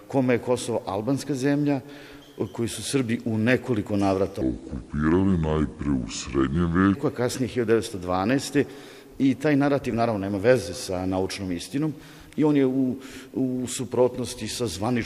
kome je Kosovo albanska zemlja, koji su Srbi u nekoliko navrata okupirali, najpre u srednjem veku, a kasnije 1912 i taj narativ naravno nema veze sa naučnom istinom i on je u, u suprotnosti sa zvaničnom